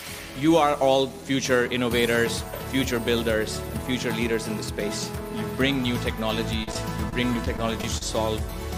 You are all future innovators, future builders, and future leaders in the space. You bring new technologies, you bring new technologies to solve